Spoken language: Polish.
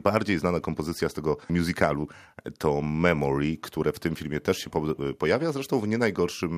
najbardziej znana kompozycja z tego musicalu to Memory, które w tym filmie też się pojawia, zresztą w nie najgorszym